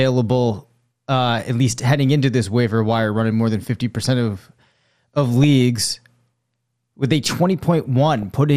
available, uh, at least heading into this waiver wire, running more than 50% of, of leagues with a 20.1, putting